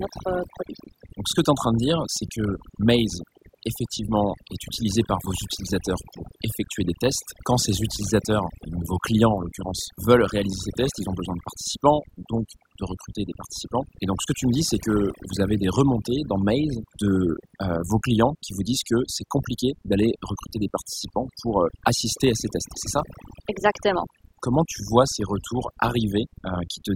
notre produit. Donc ce que tu es en train de dire, c'est que Maze effectivement est utilisé par vos utilisateurs pour effectuer des tests. Quand ces utilisateurs, euh, donc vos clients en l'occurrence, veulent réaliser ces tests, ils ont besoin de participants, donc de recruter des participants. Et donc ce que tu me dis, c'est que vous avez des remontées dans Maze de euh, vos clients qui vous disent que c'est compliqué d'aller recruter des participants pour euh, assister à ces tests, c'est ça Exactement. Comment tu vois ces retours arriver qui te